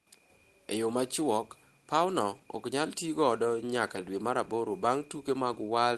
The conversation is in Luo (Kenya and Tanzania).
E yo machuok, paw no ok nyal ti godo nyaka dwe mar aboro bang' tuke mag World